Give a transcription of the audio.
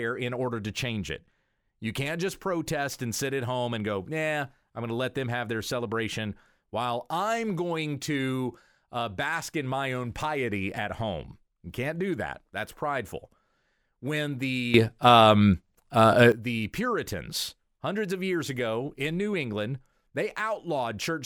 there in order to change it. You can't just protest and sit at home and go, nah, I'm going to let them have their celebration while I'm going to uh, bask in my own piety at home. You can't do that. That's prideful. When the um, uh, uh, the Puritans, hundreds of years ago in New England, they outlawed church